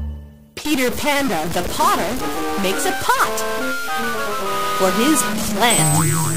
Peter Panda the potter makes a pot for his plant.